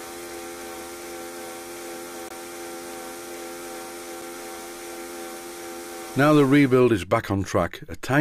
Now the rebuild is back on track. A tiny